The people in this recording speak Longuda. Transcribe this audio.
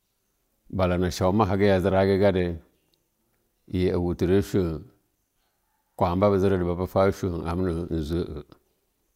bala na shuma haga ya jirage gare ye alama enye kwaba buba